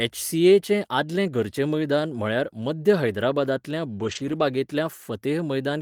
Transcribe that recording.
एच.सी.ए.चें आदलें घरचें मैदान म्हळ्यार मध्य हैदराबादांतल्या बशीरबागेंतल्या फतेह मैदान